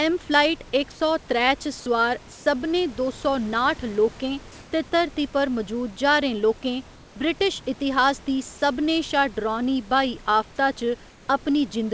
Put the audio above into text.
M flight इक सौ त्रै च सुआर सभनें दो सौ नाठ लोकें ते धरती पर मजूद ज्हारें लोकें ब्रिटिश इतिहास दी सभनें शा डरौनी ब्हाई आफता च अपनी जिंद